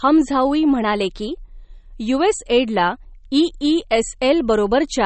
Hamzaoui म्हणाले की, US एडला ईईएसएल बरोबरच्या